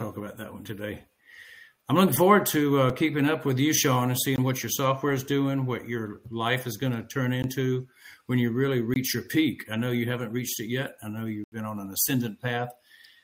talk about that one today. I'm looking forward to uh, keeping up with you, Sean, and seeing what your software is doing, what your life is going to turn into when you really reach your peak. I know you haven't reached it yet. I know you've been on an ascendant path.